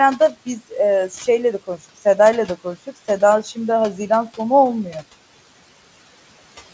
Tayland'da biz e, şeyle de konuştuk. Seda'yla da konuştuk. Seda şimdi Haziran sonu olmuyor.